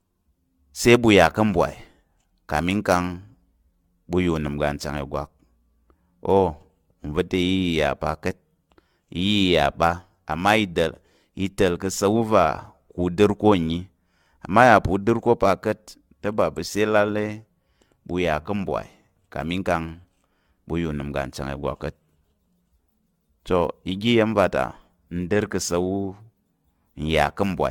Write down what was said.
Sai ɓu ya ká̱ mbwai kamin kang ɓu yà unəm uga nchang ìgwak, o'o nva̱ ta iya i yà pa ka̱t, amma i dəl i ta̱l ka̱ asa̱l- wu a u dər ko nnyi amma a yà pa̱ u dər ko pa ka̱t, te ba pa̱ sai lale ɓu yà ka̱ mbwai kamin kang ɓu yà unəm uga nchang ìgwak ka̱t, oga iya̱m va ta n dər ka̱ asa̱l- wu n yà ká̱ mbwai